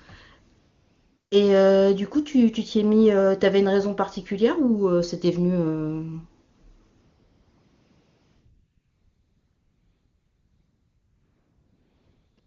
Et euh, du coup, tu tu t'y es mis. euh, T'avais une raison particulière ou euh, c'était venu. euh,